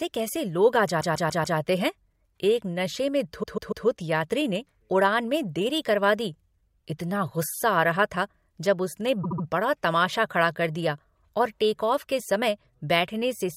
कैसे लोग आ जाते हैं! एक नशे में धुत यात्री ने उड़ान में देरी करवा दी। इतना गुस्सा आ रहा था जब उसने बड़ा तमाशा खड़ा कर दिया और टेकऑफ़ के समय बैठने से